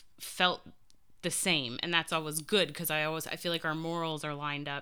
felt the same and that's always good because i always i feel like our morals are lined up